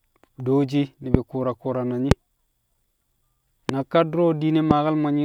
dooshi ni̱bi̱ ku̱u̱ra ku̱u̱ra na nyi̱. Na kar du̱ro̱ diine maake̱l mo̱